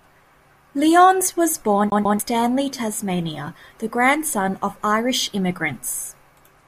Lyons was born Stanley, Tasmania, the grandson of Irish immigrants.